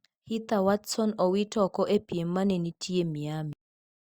Heather Watson owit oko e piem ma ne nitie Miami.